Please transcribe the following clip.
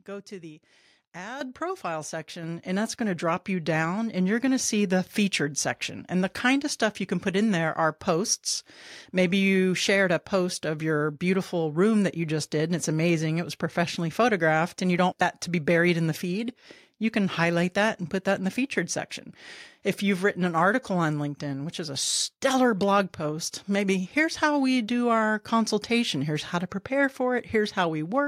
go to the add profile section, and that's going to drop you down and you're going to see the featured section. And the kind of stuff you can put in there are posts. Maybe you shared a post of your beautiful room that you just did and it's amazing. It was professionally photographed and you don't want that to be buried in the feed you can highlight that and put that in the featured section. If you've written an article on LinkedIn, which is a stellar blog post, maybe here's how we do our consultation, here's how to prepare for it, here's how we work,